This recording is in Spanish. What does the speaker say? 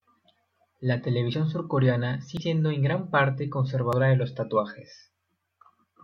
La televisión surcoreana sigue siendo en gran parte conservadora de los tatuajes.